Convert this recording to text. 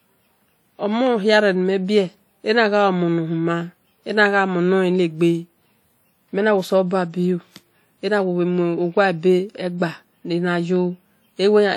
omonim mhe bie hia enagha yi omono he leghe mhen na mhe who salo bua obilu ena bhe muowa ebe egeba